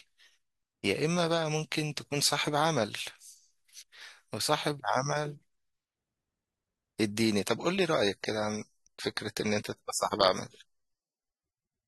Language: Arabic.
يا اما بقى ممكن تكون صاحب عمل وصاحب عمل اديني طب قول لي رأيك كده عن فكرة ان انت تبقى صاحب عمل